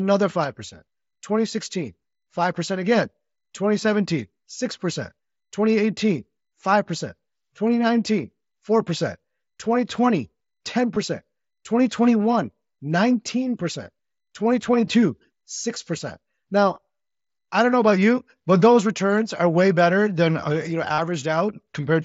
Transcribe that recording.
another 5%. 2016, 5% again. 2017, 6%. 2018, 5%. 2019, 4%. 2020, 10%. 2021, 19%. 2022, 6%. Now, I don't know about you, but those returns are way better than uh, you know averaged out compared